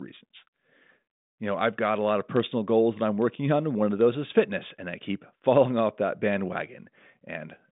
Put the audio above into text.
reasons. You know, I've got a lot of personal goals that I'm working on, and one of those is fitness, and I keep falling off that bandwagon. And